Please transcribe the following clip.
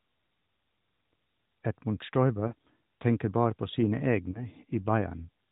Edmund Stoiber tenker bare på sine egne i Bayern.